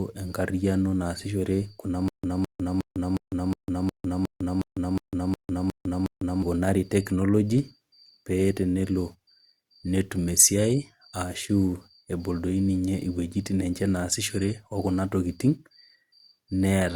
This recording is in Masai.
enkarriyiano naasishore kuna eneikunari technology, pee tenelo netum esiai arashu ebol doi ninye iwuejiting enche naasishore, okuna tokiting, neeta